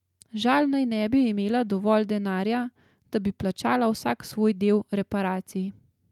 Žal naj ne bi imela dovolj denarja, da bi plačala vsak svoj del reparacij.